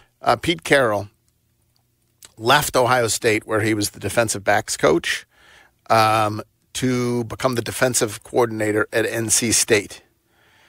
uh, Pete Carroll left Ohio State, where he was the defensive backs coach. Um, to become the defensive coordinator at NC State.